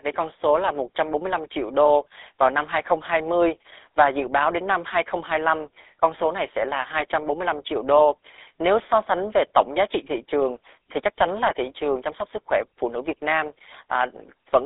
đến con số là 145 triệu đô vào năm 2020 và dự báo đến năm 2025 con số này sẽ là 245 triệu đô. Nếu so sánh về tổng giá trị thị trường thì chắc chắn là thị trường chăm sóc sức khỏe phụ nữ Việt Nam à, vẫn